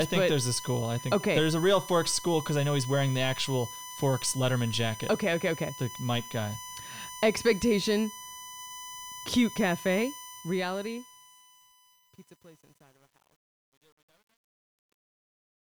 I think but, there's a school. I think okay. there's a real Forks school because I know he's wearing the actual Forks Letterman jacket. Okay, okay, okay. The Mike guy. Expectation, cute cafe, reality, pizza place inside of a house. We did. We, that was actually pretty it good pizza. Super though. good yeah,